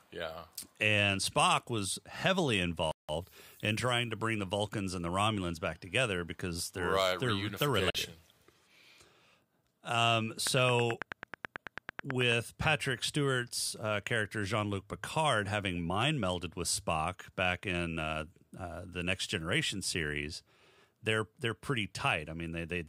yeah. And Spock was heavily involved in trying to bring the Vulcans and the Romulans back together because they're right, they're, they're related. Um, so with Patrick Stewart's uh, character Jean Luc Picard having mind melded with Spock back in uh, uh, the Next Generation series, they're they're pretty tight. I mean, they they they